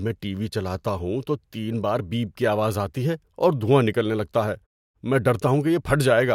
میں T V چلاتا ہوں تو تین بار بیپ کی آواز آتی ہے اور دھواں نکلنے لگتا ہے۔ میں ڈرتا ہوں کہ یہ پھٹ جائے گا۔